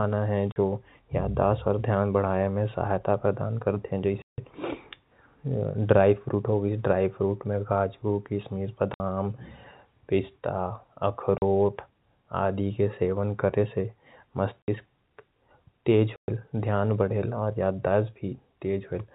खाना है जो यादाश्त। और ध्यान बढ़ाए में बहुत सहायक है। जैसे काजू अखरोट बादाम।